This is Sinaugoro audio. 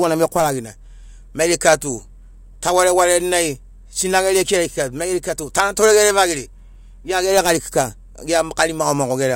gurugana vekwaragina maigeri kika tu tavarevareni nai sinage rekenai kika maigeri kika tu tana toregerevagi gia geregari kika gia gari mogo mago geregani